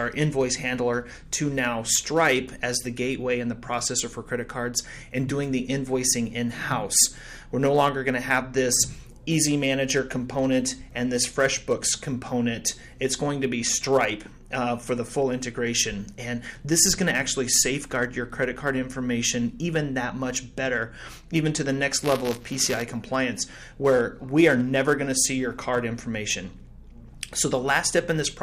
invoice handler to now Stripe as the gateway and the processor for credit cards and doing the invoicing in house. We're no longer going to have this EZ Manager component and this FreshBooks component. It's going to be Stripe uh, for the full integration. And this is going to actually safeguard your credit card information even that much better, even to the next level of PCI compliance, where we are never going to see your card information. So the last step in this